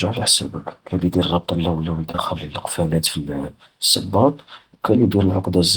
على حسابك. كاين اللي يدير الربطة اللولة و يدخل القفالات في الصباط، وكاين اللي يدير العقدة